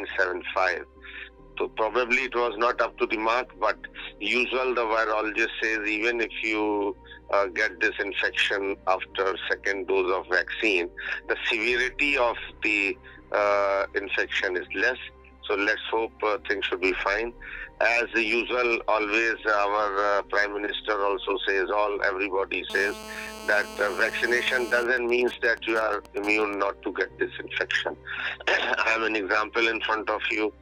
9.75 probably it was not up to the mark, but usual the virologist says even if you uh, get this infection after second dose of vaccine, the severity of the uh, infection is less. So let's hope uh, things should be fine. As usual, always our uh, prime minister also says, all everybody says that uh, vaccination doesn't mean that you are immune not to get this infection. I have an example in front of you.